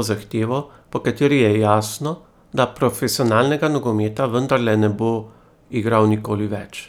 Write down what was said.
zahtevo, po kateri je jasno, da profesionalnega nogometa vendarle ne bo igral nikoli več.